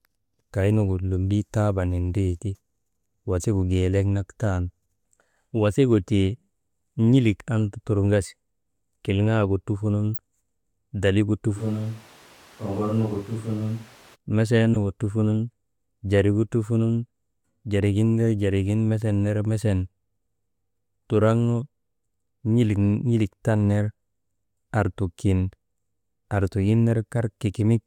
kaynugu lolii taaba nindrii ti, wasigu gelek nak taan wasigu n̰ilik an turŋasi, kilŋaagu trufunun daligu trufunun, ŋornugu trufunun, mesee nugu trufunun jarigu trufunun, jarigin ner, jarigin mesen ner mesen turaŋnu n̰ilik, n̰ilik tan ner artuk kin artugin ner kar kikimik